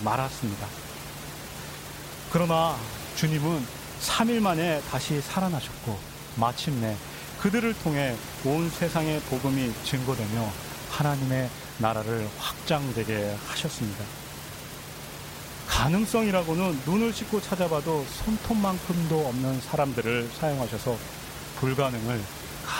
말았습니다. 그러나 주님은 3일 만에 다시 살아나셨고 마침내 그들을 통해 온 세상의 복음이 증거되며 하나님의 나라를 확장되게 하셨습니다. 가능성이라고는 눈을 씻고 찾아봐도 손톱만큼도 없는 사람들을 사용하셔서 불가능을